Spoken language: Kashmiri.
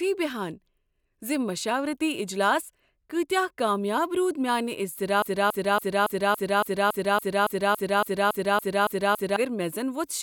بیہان ز مشاورتی اجلاس کۭتیٛاہ کامیاب روٗدۍ میانہ اضطراب مگر مےٚ زنہٕ ووٚتھ